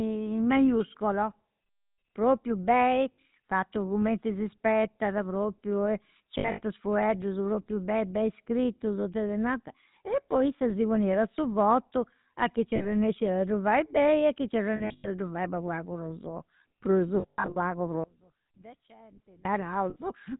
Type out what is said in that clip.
in maiuscolo, propriu beni, fatu cumenti si spetat, propriu, certus fueddus propriu beni beni scritus, tesinanta, e poi issa si poniat su votu a chi nci arrennesciat a ddu fai beni e chi nci arrennesciat a ddu fai pagu pagu prus prus pagu pagu prus decenti, naraus